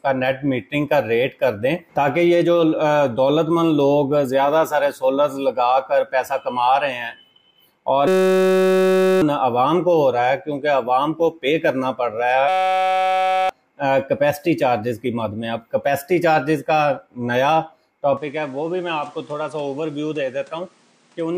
کا net metering کا rate کر دیں تاکہ یہ جو دولت مند لوگ زیادہ سارے سولرز لگا کر پیسہ کما رہے ہیں اور عوام کو ہو رہا ہے کیونکہ عوام کو پے کرنا پڑ رہا ہے کپیسٹی چارجز کی مد میں اب کپیسٹی چارجز کا نیا ٹاپک ہے وہ بھی میں آپ کو تھوڑا سا اوور ویو دے دیتا ہوں کہ انیس